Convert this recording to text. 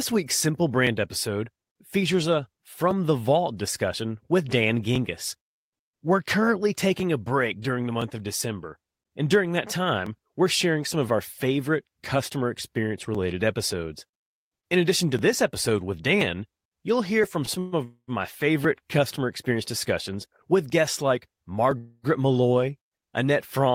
This week's Simple Brand episode features a From the Vault discussion with Dan Gingiss. We're currently taking a break during the month of December, and during that time, we're sharing some of our favorite customer experience related episodes. In addition to this episode with Dan, you'll hear from some of my favorite customer experience discussions with guests like Margaret Molloy, Annette Franz,